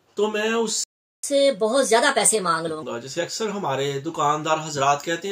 तो मैं उससे बहुत ज़्यादा पैसे मांग लूँगा जैसे अक्सर हमारे दुकानदार हजरात कहते हैं